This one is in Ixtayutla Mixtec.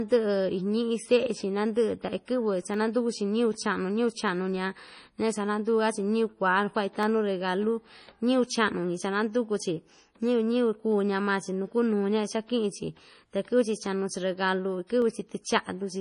nandɨꞌɨ iñiꞌi seꞌe‑chi nandɨꞌɨ ta ikɨꞌvɨ cha naduku‑chi ñiyɨvɨ chaꞌnu ñiyɨvɨ chaꞌnu ñi aa ña ichanandukuka‑chi ñiyɨvɨ kuaꞌa kuaꞌa itanu regalu ñiyɨvɨ chaꞌnu‑ñi chananduku‑chi ñiyɨvɨ ñiyɨvɨ kuuñika maa‑chi nuu kuu nuu ñi ka ichakiꞌin‑chi ta ikɨꞌvɨ‑chi chanu‑chi regalu ikɨꞌvɨ‑chi tɨchaꞌa tuku‑chi